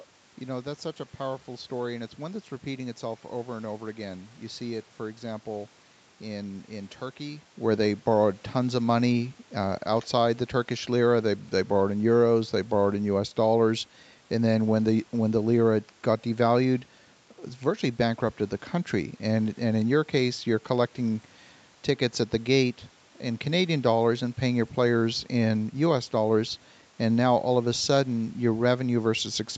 you know, that's such a powerful story, and it's one that's repeating itself over and over again. You see it, for example, in in Turkey, where they borrowed tons of money uh, outside the Turkish lira. They, they borrowed in euros, they borrowed in U.S. dollars, and then when the when the lira got devalued, it virtually bankrupted the country. And and in your case, you're collecting tickets at the gate in Canadian dollars and paying your players in U.S. dollars, and now all of a sudden your revenue versus